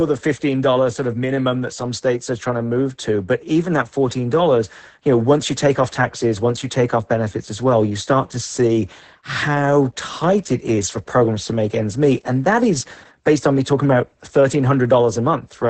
the $15 sort of minimum that some states are trying to move to but even that $14 you know once you take off taxes once you take off benefits as well you start to see how tight it is for programs to make ends meet and that is based on me talking about $1300 a month